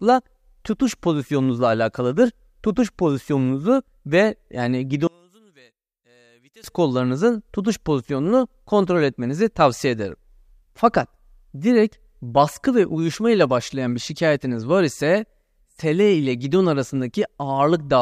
tutuş pozisyonunuzla alakalıdır. Tutuş pozisyonunuzu ve yani gidonunuzun ve e, vites kollarınızın tutuş pozisyonunu kontrol etmenizi tavsiye ederim. Fakat direkt baskı ve uyuşma ile başlayan bir şikayetiniz var ise tele ile gidon arasındaki ağırlık